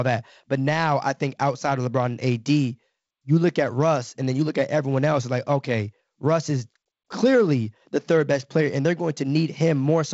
that. But now I think outside of LeBron and AD, you look at Russ and then you look at everyone else. It's like okay, Russ is clearly the third best player, and they're going to need him more so